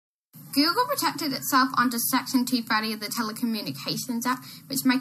Google protected itself under Section 230 of the Telecommunications Act, which makes